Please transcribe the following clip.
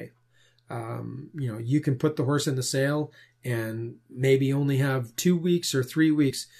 um, you know you can put the horse in the sale and maybe only have two weeks or three weeks